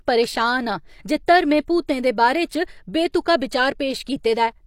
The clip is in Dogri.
परेशान आं जे धर्में भूतें दे बारे च बेतुका बिचार पेश कीते दा ऐ।